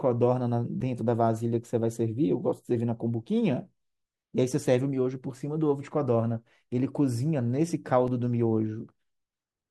codorna na- dentro da vasilha que você vai servir, eu gosto de servir na cumbuquinha, e aí você serve o miojo por cima do ovo de codorna. Ele cozinha nesse caldo do miojo.